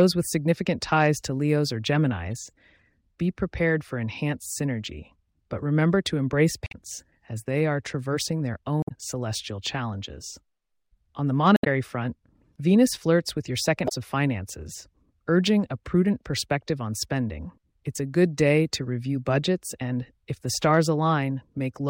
those with significant ties to Leos or Geminis, be prepared for enhanced synergy, but remember to embrace patience as they are traversing their own celestial challenges. On the monetary front, Venus flirts with your second of finances, urging a prudent perspective on spending. It's a good day to review budgets and, if the stars align, make low